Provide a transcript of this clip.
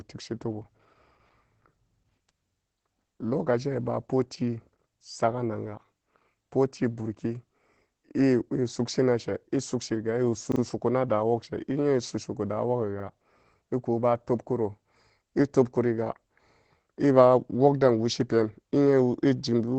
tigshi tebo lokaci'an eba poti sagan-nan poti burki esukshina she egukshiriga esuhikuna da'a wugshe nye esushiku da'a wuggi-ga ekuba tebkuro etekriga eba wuga den wushi peen nyen-ijim